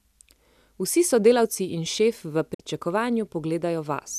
Vsi sodelavci in šef v pričakovanju pogledajo vas.